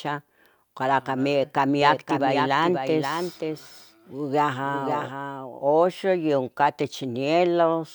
cara ca, camiac, camiacti. bailantes aha. Oxon yoncateh chinielos,